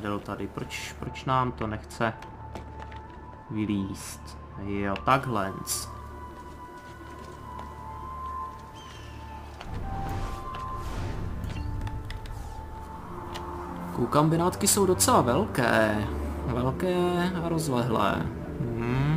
tady? Proč, proč nám to nechce vylíst? Jo, takhle. Koukám, jsou docela velké. Velké a rozlehlé. Hmm.